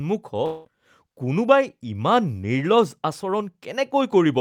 সন্মুখত কোনোবাই ইমান নিৰ্লজ্জ আচৰণ কেনেকৈ কৰিব